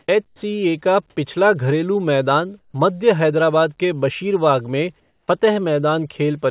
HCA का पिछला घरेलू मैदान मध्य हैदराबाद के बशीरबाग में फ़तेह मैदान खेल